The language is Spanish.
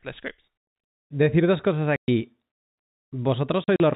scripts. Decir dos cosas aquí. Vosotros sois los